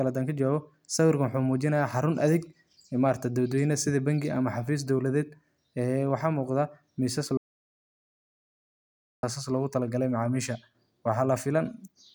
kale hadan jababo sawirkan wxumujinaya xarun adeg ee maargte dadweynah ama xafis dowladed ee wxa muqda misas krasa logutalagale macamisha wax